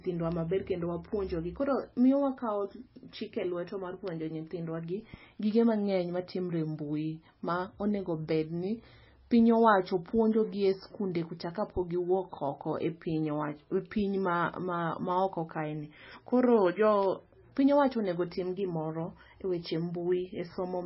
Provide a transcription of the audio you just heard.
nyithindwa maber kendo wapuonjo gi koro miyo wakayo chik elwetwa mar puonjo nyithindwa gi gige mang'eny matimre e mbui ma onego bed ni piny owacho puonjo gi e skunde kucha ka pok giwuok oko e piny owach piny ma koro piny owacho onego tim gimoro e weche mbui e somo